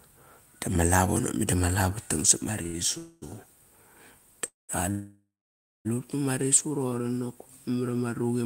Dama lavo nop meda lavatam sap ma risu. Da qalut pama risu roqori nokop memar iama niqi